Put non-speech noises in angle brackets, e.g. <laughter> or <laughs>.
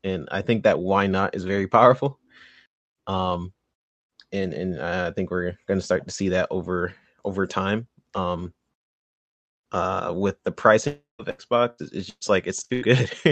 And I think that why not is very <laughs> powerful. Um, and and I think we're going to start to see that over over time. Um, uh, with the pricing Xbox, it's, it's just like it's too good.